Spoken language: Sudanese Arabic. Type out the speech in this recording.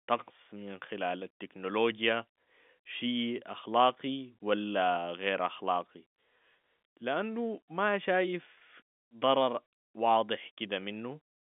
من خلال التكنولوجيا شي اخلاقي ولا غير اخلاقي، لانو ما شايف ضرر واضح كده منو،